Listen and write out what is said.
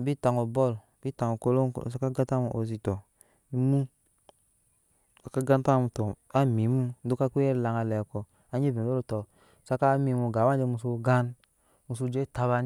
bi tan oball bi tan okolo saka ganta mu hosi tɔn mu aka gan tam tɔ amip mu dukka kowe laŋgalɛ kɔ anyi vɛɛ derotɔ ga awa je mu soo gan musu je taba